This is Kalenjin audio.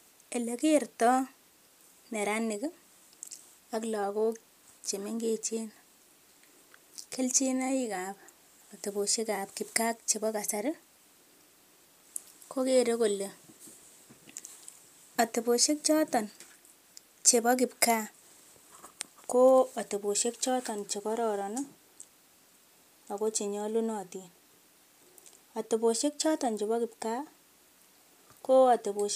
Ele kerto neranik ak lagok che mengechen kelchinoik ab atebosiek chebo kasari ko kere kole atebosiek choton chepo kipkaa ko atebosiek choto che kororon ago che nyalunotin. Atebosiek choto chebo kipkaa ko atebosiek